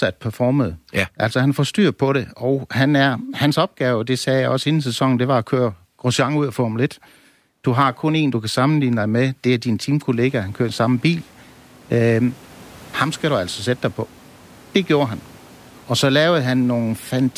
performede. Ja. Altså, han får styr på det, og han er, hans opgave, det sagde jeg også inden sæsonen, det var at køre Grosjean ud af Formel 1. Du har kun en, du kan sammenligne dig med. Det er din teamkollega, han kører samme bil. Øhm, ham skal du altså sætte dig på. Det gjorde han. Og så lavede han nogle